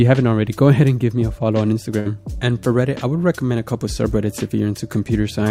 you haven't already, go ahead and give me a follow on Instagram. And for Reddit, I would recommend a couple subreddits if you're into computer